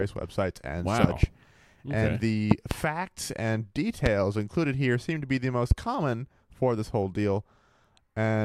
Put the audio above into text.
websites and wow. such. Okay. And the facts and details included here seem to be the most common for this whole deal. And